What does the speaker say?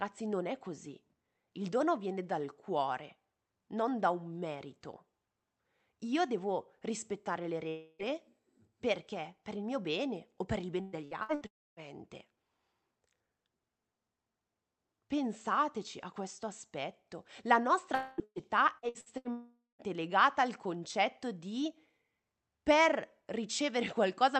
Ragazzi, non è così. Il dono viene dal cuore, non da un merito. Io devo rispettare le regole perché? Per il mio bene o per il bene degli altri, ovviamente. Pensateci a questo aspetto. La nostra società è estremamente legata al concetto di per ricevere qualcosa